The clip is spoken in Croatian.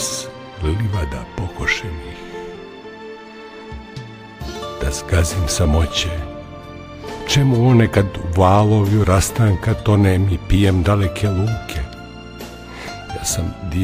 livada pokošenih Da zgazim samoće čemu ono kad U rastanka tonem i pijem daleke luke. Ja sam dio